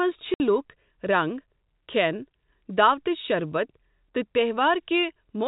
منٛز چھِ لُکھ رنٛگ، کھیٛن، دعوتٕچ شربت تہٕ تہوار کہِ